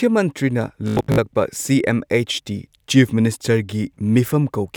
ꯃꯟꯇ꯭ꯔꯤꯅ ꯂꯧꯈꯠꯂꯛꯄ ꯁꯤ M H T chief minister ꯒꯤ ꯃꯤꯐꯝ ꯀꯧꯈꯤ꯫